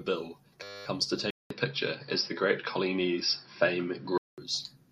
Bill comes to take their picture as The Great Collinis' fame grows.